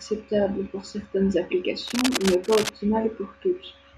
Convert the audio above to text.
acceptable pour certaines applications, mais pas optimal pour toutes.